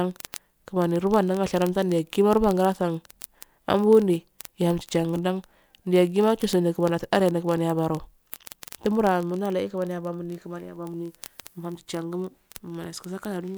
kimani rubanan asharamdi yaggima rubuwangana asan anmbundi, yachaindan nde yaggima chusende kimaniyatasiya kimaniyabaroo tumburanaluguwaluwa kimaniyabamagi kimaniyabloanmongi kimashangu kimaniyakusakusale